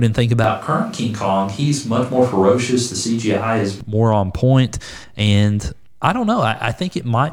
and think about current King Kong, he's much more ferocious. The CGI is more on point, and I don't know. I, I, think it might